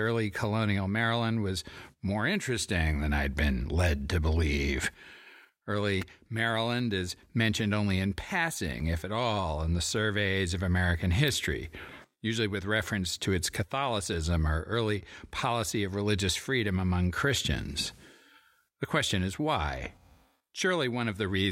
early colonial Maryland was more interesting than I'd been led to believe. Early Maryland is mentioned only in passing, if at all, in the surveys of American history, usually with reference to its Catholicism or early policy of religious freedom among Christians. The question is why? Surely one of the reasons